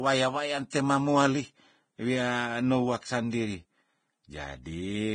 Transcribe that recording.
waya- wayan te mamuali wiah neuak sandiri jadi